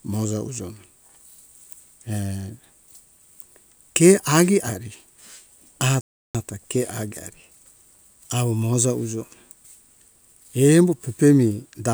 moza ujo na err ke agi ari ata mata ke agari awo moza uzo embo pepemi data